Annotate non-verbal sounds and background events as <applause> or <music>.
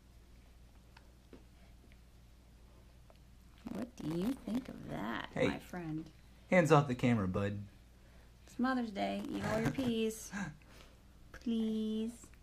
What do you think of that, hey. my friend? Hands off the camera, bud. It's Mother's Day. Eat all your peas. <laughs> Please.